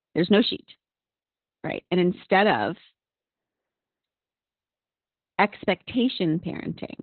There's no sheet, right? And instead of expectation parenting,